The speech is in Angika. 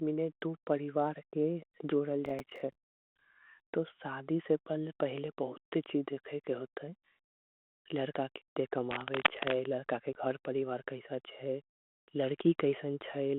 बल्कि परिवार ज़ुडल जाई छे शादी से पहिले बहुत चीज देखे के होथे लड़का कितना कमावे छे लड़का का करे छे। लड़की कैसन छे